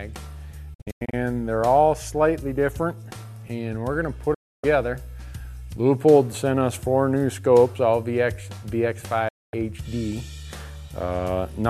And they're all slightly different and we're gonna put together. Leupold sent us four new scopes, all VX, VX5 HD. Uh,